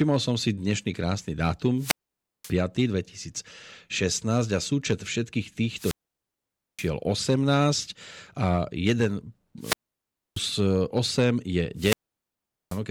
Všimol som si dnešný krásny dátum, 4.5.2016 a súčet všetkých týchto 18 a jeden plus 8 e, je keď